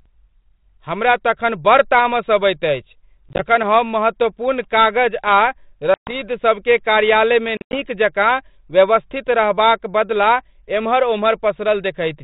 हमरा तखन बड़ तामस अबैत अछि जखन हम महत्वपूर्ण कागज आ रसीदसब केँ कार्यालयमे नीक जकाँ व्यवस्थित रहबाक बदला एम्हर ओम्हर पसरल देखैत